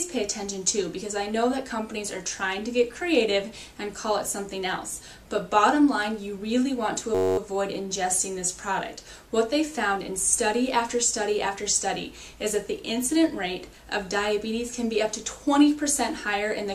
pay attention too because I know that companies are trying to get creative and call it something else. But bottom line, you really want to avoid ingesting this product. What they found in study after study after study is that the incident rate of diabetes can be up to 20% higher in the